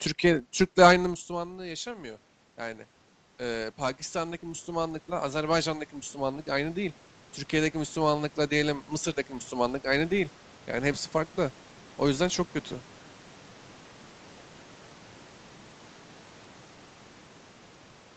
Türkiye Türk'le aynı Müslümanlığı yaşamıyor. Yani eee, Pakistan'daki Müslümanlıkla Azerbaycan'daki Müslümanlık aynı değil. Türkiye'deki Müslümanlıkla diyelim Mısır'daki Müslümanlık aynı değil. Yani hepsi farklı. O yüzden çok kötü.